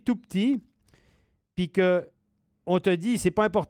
tout petit, puis que on te dit, c'est pas important